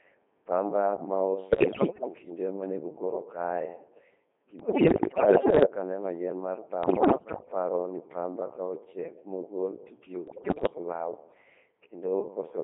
pamba maosechopo kinde monego koro kae. Gima bire pacha kaneno yien mar pamba, taparo ni pamba kaochiek maogol ti tiogo kiloso lau, kendo kose